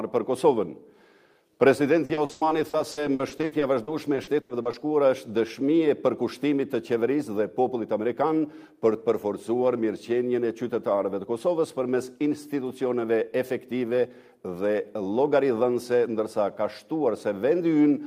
për Kosovën. Presidenti Ja Osmani tha se mbështetja vazhdueshme e Shteteve të Bashkuara është dëshmi e përkushtimit të qeverisë dhe popullit amerikan për të përforcuar mirëqenien e qytetarëve të Kosovës përmes institucioneve efektive dhe llogaridhënëse, ndërsa ka shtuar se vendi